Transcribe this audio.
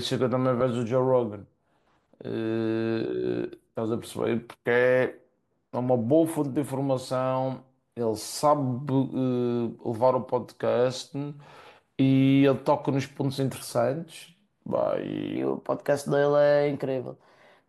isso é que eu também vejo o Joe Rogan. Eh, estás a perceber? Porque é é uma boa fonte de informação. Ele sabe, eh, levar o podcast e ele toca nos pontos interessantes. Bah, e o podcast dele é incrível.